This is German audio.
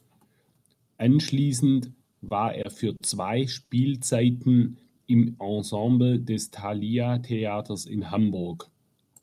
Anschließend war er für zwei Spielzeiten im Ensemble des Thalia Theaters in Hamburg.